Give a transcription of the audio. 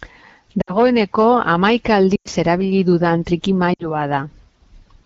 Dagoeneko hamaika aldiz erabili dudan trikimailua da.